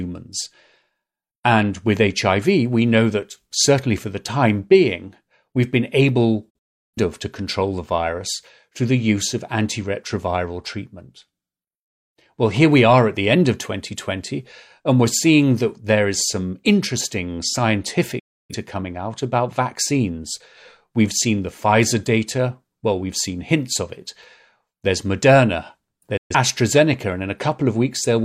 humans. And with HIV, we know that, certainly for the time being, we've been able kind of to control the virus through the use of antiretroviral treatment. Well, here we are at the end of 2020, and we're seeing that there is some interesting scientific coming out about vaccines. We've seen the Pfizer data, well, we've seen hints of it. There's Moderna, there's AstraZeneca, and in a couple of weeks there will